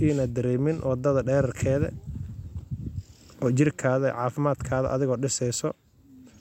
balse leh saameyn